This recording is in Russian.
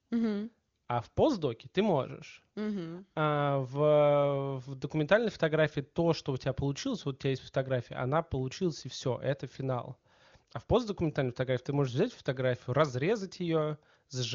Угу. А в постдоке ты можешь. Угу. А в, в документальной фотографии то, что у тебя получилось, вот у тебя есть фотография, она получилась и все, это финал. А в постдокументальной фотографии ты можешь взять фотографию, разрезать ее,